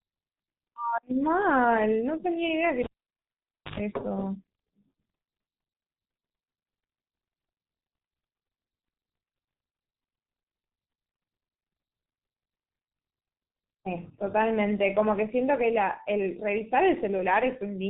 Ay, mal, no tenía idea que eso. Sí, totalmente. Como que siento que la, el revisar el celular es un